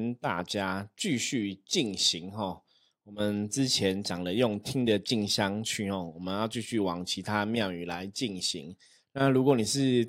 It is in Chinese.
大家继续进行，哈。我们之前讲了用听的进香去吼，我们要继续往其他庙宇来进行。那如果你是